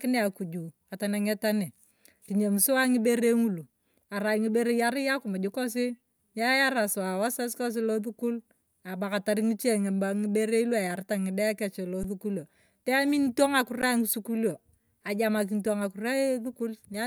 akuju atana ngeta ne kinyami suwa ng'iberei ng'ulu. arai ngiberei arai akumuj kosi nyenyara suwa wazaz kosi losukul amakatar ng'iche ng'iberei luaeyareta ng'ide kech losukulio. peaminto ng'akiro ang'isukulio ajamakinto ng'akiro esukul